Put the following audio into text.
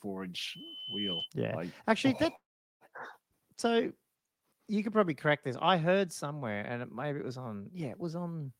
four inch wheel. Yeah. Like, Actually, oh. that so you could probably correct this. I heard somewhere, and it, maybe it was on. Yeah, it was on.